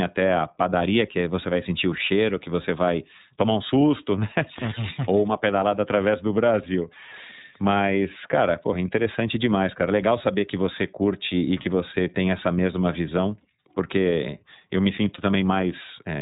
até a padaria, que você vai sentir o cheiro, que você vai tomar um susto, né? Ou uma pedalada através do Brasil. Mas, cara, porra, interessante demais, cara. Legal saber que você curte e que você tem essa mesma visão, porque eu me sinto também mais, é,